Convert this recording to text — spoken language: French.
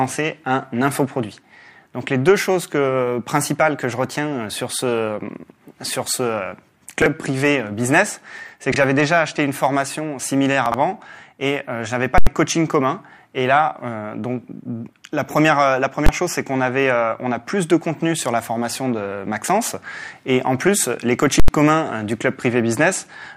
lancer un infoproduit. Donc, les deux choses principales que je retiens sur ce, sur ce club privé business, c'est que j'avais déjà acheté une formation similaire avant et euh, je n'avais pas les coachings communs. Et là, euh, donc, la, première, euh, la première chose, c'est qu'on avait, on a plus de contenu sur la formation de Maxence. Et en plus, les coachings communs du club privé business